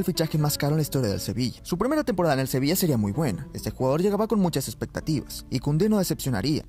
el fichaje más caro en la historia del Sevilla. Su primera temporada en el Sevilla sería muy buena. Este jugador llegaba con muchas expectativas y Cundé no decepcionaría,